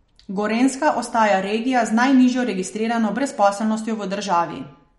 Gorenjska ostaja regija z najnižjo registrirano brezposelnostjo v državi.